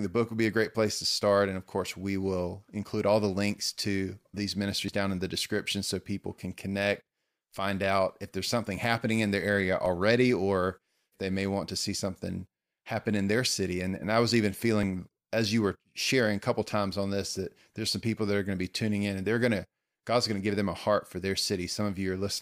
the book would be a great place to start. And of course, we will include all the links to these ministries down in the description so people can connect, find out if there's something happening in their area already, or they may want to see something happen in their city. And, and I was even feeling as you were sharing a couple times on this that there's some people that are going to be tuning in and they're going to, God's going to give them a heart for their city. Some of you are